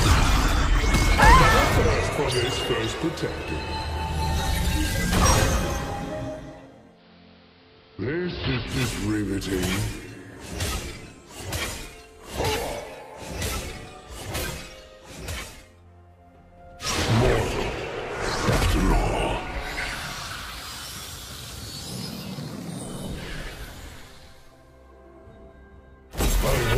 from first protector. This is riveting. Mortal, after all. I hope